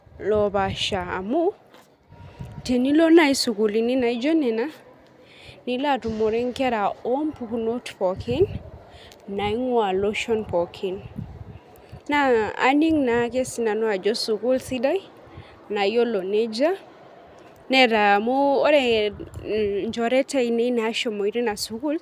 lopasha tinilo nai sukuulini naijo nena , nilo atumore nkera ompukunot pookin naingwaa iloshon pookin naa aning naake sinanu ajo sukuul sidai nayiolo nejia neeta amu ore nchoreta ainei nashomoita inasukuul